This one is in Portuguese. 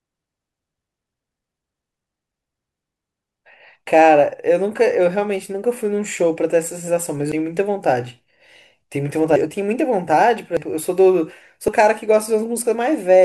Cara, eu nunca, eu realmente nunca fui num show pra ter essa sensação, tenho muita vontade. Tenho muita Eu tenho muita vontade, por exemplo, eu sou do, do cara que gosta de umas músicas mais